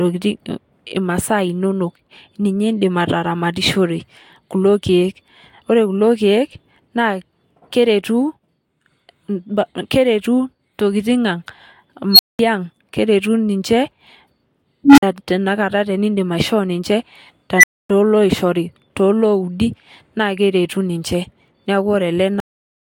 imasa inonok ,ninye indi ataramatishore kulo keek ,ore kulo keek naa keretu ntokiting ang ,imali ang ,keretu ninche tenkata tenindim aisho ninche tooloishori, tolooudi naa keretu ninche neeku ore ele